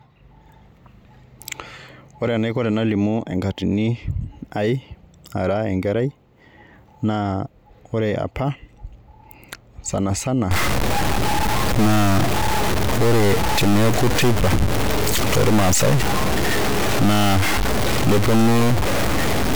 Ore enaiko tenalimu enkatini ai ara enkerai naa ore apa sansana, naa ore apa teneeku teipa tormaasae naa neponu